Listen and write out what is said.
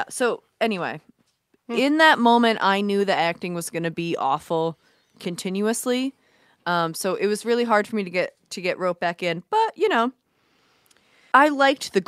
So anyway, hmm. in that moment, I knew the acting was gonna be awful continuously. Um, so it was really hard for me to get to get rope back in. But you know, I liked the